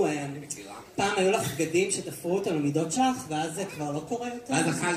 אה, פעם היו לך בגדים שתפרו את הלמידות שלך, ואז זה כבר לא קורה יותר? אז אכלת